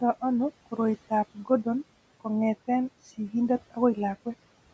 ano koroitoab Gordon kong'etke sigindet akoi lakwet?